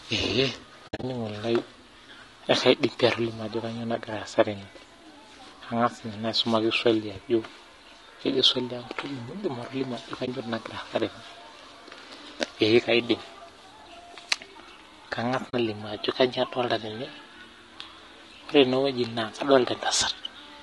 eeh olaininingoni lai kaidim atolimu pii entoki naloito dukuya tene aa taa kadolita entasat